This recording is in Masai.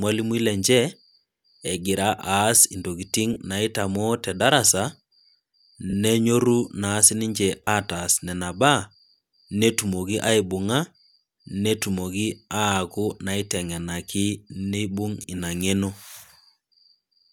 olmwalimui lenche egira aas intokitin naitamoo te darasa, nenyoru naa siininche ataas nena baa, netumoki aibung'a netumoki aaku naiteng'enaki neibung' ina ng'eno.